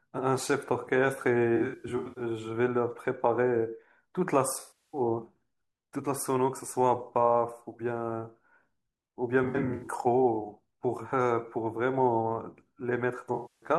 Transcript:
un chef d'orchestre et je, euh, je vais leur préparer toute la sono, euh, toute la sono, que ce soit baff ou bien, ou bien même micro, pour, euh, pour vraiment les mettre dans